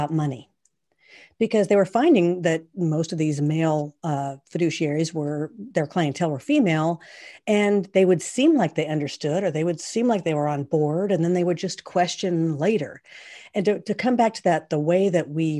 money because they were finding that most of these male uh, fiduciaries were their clientele were female, and they would seem like they understood or they would seem like they were on board, and then they would just question later. And to, to come back to that, the way that we